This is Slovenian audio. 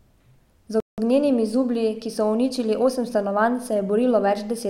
Z ognjenimi zublji, ki so uničili osem stanovanj, se je borilo več deset